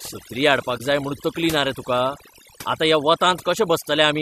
सत्री हाडपाक जाय म्हूण तकली ना रे तुका? आतां ह्या वोतांत कशें बसतले आमी?